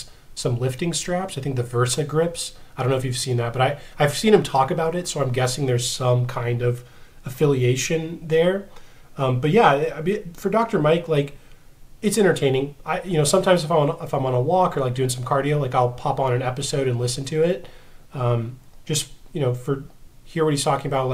some lifting straps. I think the Versa grips. I don't know if you've seen that, but I I've seen him talk about it, so I'm guessing there's some kind of affiliation there. Um, but yeah, I- mean, for Dr. Mike, like it's entertaining. I you know sometimes if I'm on, if I'm on a walk or like doing some cardio, like I'll pop on an episode and listen to it. Um, just you know for hear what he's talking about,